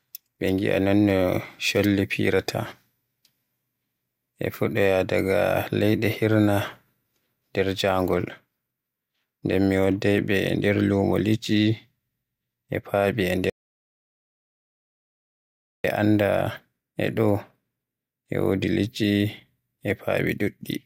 ɓe ngiya non no cholli firaata, e fuɗooya daga leyɗe hirna e nde jangol. Nden mi waddayɓe nder lumo liɗɗi e faɓi e nder ɓe annda e ɗo e wodi liɗɗi e faɓi ɗuɗɗi.